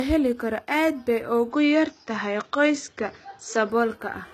heli karo aad bay ugu yar tahay qoysaska saboolka ah.